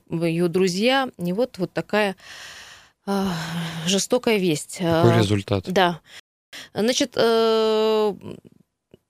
ее друзья, и вот, вот такая жестокая весть. Какой результат? Да. Значит, Галина